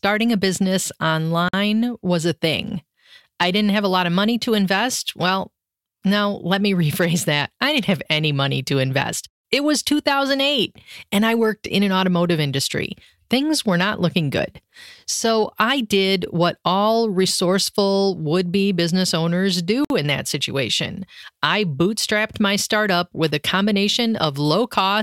starting a business online was a thing. I didn't have a lot of money to invest. Well, no, let me rephrase that. I didn't have any money to invest. It was 2008, and I worked in an automotive industry things were not looking good. So I did what all resourceful would be business owners do in that situation. I bootstrapped my startup with a combination of low cost